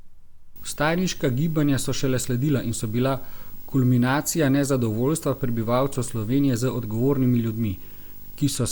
Vstajniška gibanja so šele sledila in so bila kulminacija nezadovoljstva prebivalcev Slovenije z odgovornimi ljudmi, ki so